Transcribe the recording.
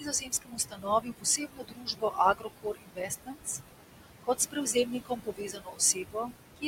Nizozemskem ustanovil posebno družbo Agrokor Investments, kot s prevzemnikom povezano osebo, ki